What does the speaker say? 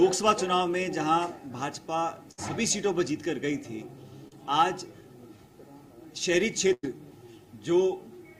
लोकसभा चुनाव में जहां भाजपा सभी सीटों पर जीत कर गई थी आज शहरी क्षेत्र जो